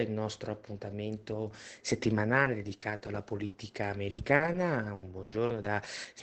il nostro appuntamento settimanale dedicato alla politica americana. Un buongiorno da Stefano